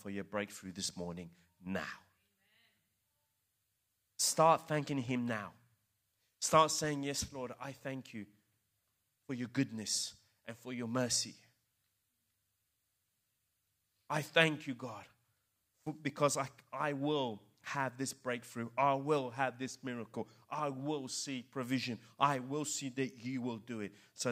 for your breakthrough this morning now. Start thanking Him now. Start saying, Yes, Lord, I thank you for your goodness, and for your mercy. I thank you, God, because I, I will have this breakthrough. I will have this miracle. I will see provision. I will see that you will do it. So,